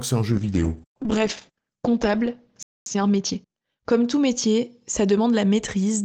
que c'est un jeu vidéo. Bref, comptable, c'est un métier. Comme tout métier, ça demande la maîtrise